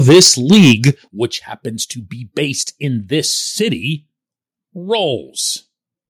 this league, which happens to be based in this city, rolls.